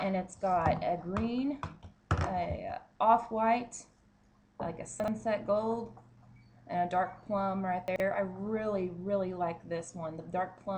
and it's got a green, a off-white, like a sunset gold, and a dark plum right there. I really, really like this one. The dark plum